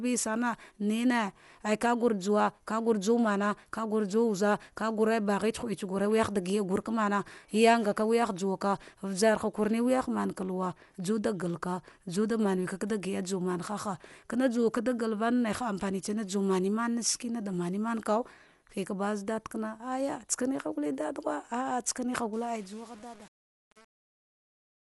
sane nene kagur jumana vagur baghe tsa ju wuza ka gur bagh tsaghu tsagure wayah da yiah gur kamana yandka walyah juwa ka usarha kame wayamaka luwa, juuda galka ju ma gida juwa da manena kikaba az dada ka aya tsane yule har dadaghi tsakanigule hadadagu eh juwda ngla mana skella